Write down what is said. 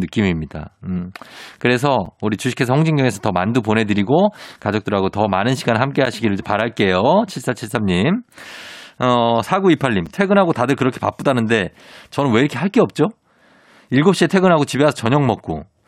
느낌입니다. 음. 그래서 우리 주식회사 홍진경에서 더 만두 보내드리고 가족들하고 더 많은 시간 함께 하시기를 바랄게요. 7473님. 어, 4928님. 퇴근하고 다들 그렇게 바쁘다는데 저는 왜 이렇게 할 게 없죠? 7시에 퇴근하고 집에 와서 저녁 먹고